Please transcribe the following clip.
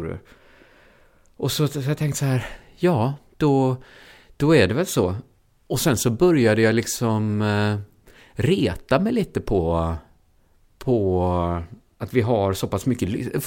Och så, så jag tänkte så här, ja, då, då är det väl så. Och sen så började jag liksom eh, reta mig lite på, på att vi har så pass mycket...